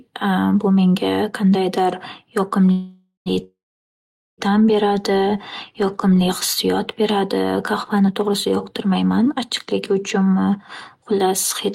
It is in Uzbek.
bu menga qandaydir yoqimli ta'm beradi, yoqimli hissiyot beradi. Qahvani to'g'risi yoqtirmayman achchiqligi uchunmi xullas